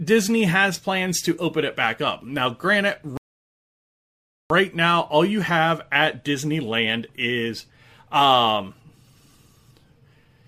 Disney has plans to open it back up. Now, granted, right now, all you have at Disneyland is um,